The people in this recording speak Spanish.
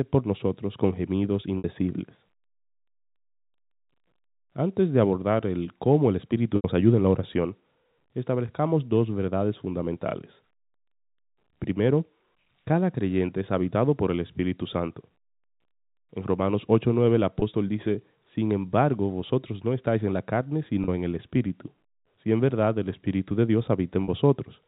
por nosotros con gemidos indecibles. Antes de abordar el cómo el Espíritu nos ayuda en la oración, establezcamos dos verdades fundamentales. Primero, cada creyente es habitado por el Espíritu Santo. En Romanos 8:9 el apóstol dice, Sin embargo, vosotros no estáis en la carne, sino en el Espíritu, si en verdad el Espíritu de Dios habita en vosotros.